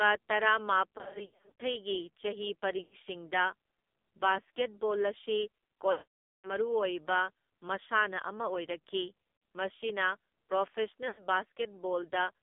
ꯇꯔꯥꯃꯥꯄꯜ ꯌꯥꯡꯈꯩꯒꯤ ꯆꯍꯤ ꯄꯔꯤꯡꯁꯤꯡꯗ ꯕꯥꯁꯀꯦꯠꯕꯣꯜ ꯑꯁꯤ ꯃꯔꯨꯑꯣꯏꯕ ꯃꯁꯥꯅ ꯑꯃ ꯑꯣꯏꯔꯛꯈꯤ, ꯃꯁꯤꯅ ꯄ꯭ꯔꯣꯐꯦꯁꯅꯦꯜ ꯕꯥꯁꯀꯦꯠꯕꯣꯜꯗ